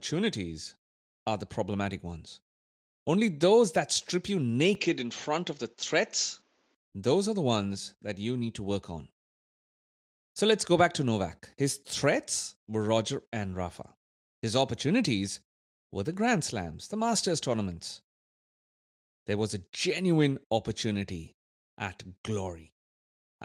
opportunities are the problematic ones. Only those that strip you naked in front of the threats, those are the ones that you need to work on. So let's go back to Novak. His threats were Roger and Rafa. His opportunities were the Grand Slams, the Masters tournaments. There was a genuine opportunity at glory,